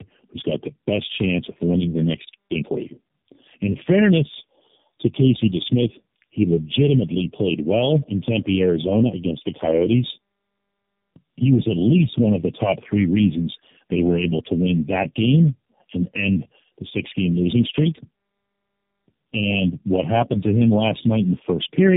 who's got the best chance of winning the next game for you. In fairness to Casey DeSmith, he legitimately played well in Tempe, Arizona against the Coyotes. He was at least one of the top three reasons they were able to win that game and end the six game losing streak. And what happened to him last night in the first